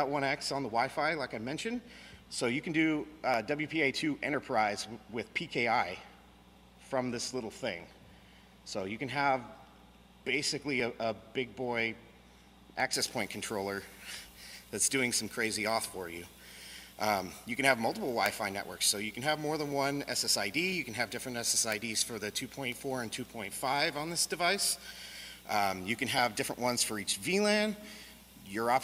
802.1x on the Wi-Fi, like I mentioned. So you can do uh, WPA2 Enterprise with PKI from this little thing. So you can have basically a, a big boy access point controller that's doing some crazy auth for you. Um, you can have multiple Wi-Fi networks, so you can have more than one SSID. You can have different SSIDs for the 2.4 and 2.5 on this device. Um, you can have different ones for each VLAN. Your